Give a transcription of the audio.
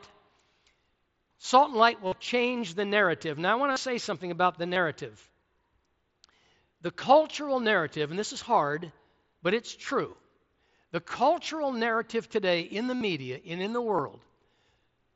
Salt and light will change the narrative. Now, I want say something about the narrative. The cultural narrative, and this is hard, but it's true. The cultural narrative today in the media and in the world